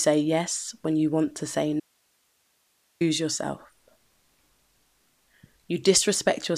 say yes when you want to say Choose yourself. You disrespect